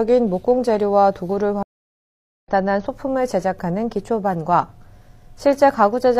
목공 재료와 도구를 간단한 소품을 제작하는 기초반과 실제 가구